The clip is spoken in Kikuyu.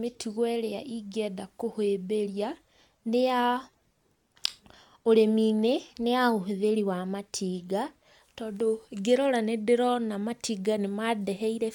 mĩtugo ĩria ingĩenda kũhĩmbĩria nĩ ya ũrĩmi-inĩ nĩ ya ũhũthĩri wa matinga tondũ ingĩrora nĩ ndĩrona matinga nĩ mandeheire